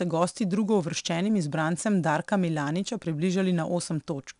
se gosti drugouvrščenim izbrancem Darka Milaniča približali na osem točk.